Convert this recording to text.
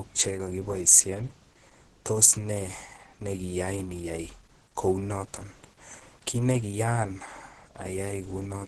che kakeboisien? Tos nee ne kiyain iyai kou noton. Kit ne kiyaan ayay kouu